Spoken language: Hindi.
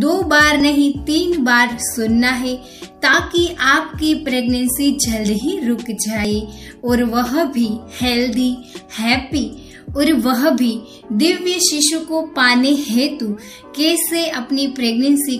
दो बार नहीं तीन बार सुनना है ताकि आपकी प्रेगनेंसी जल्द ही रुक जाए और वह भी हेल्दी हैप्पी और वह भी दिव्य शिशु को पाने हेतु कैसे अपनी प्रेगनेंसी